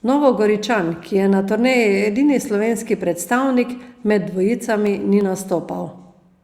Novogoričan, ki je na turneji edini slovenski predstavnik, med dvojicami ni nastopal.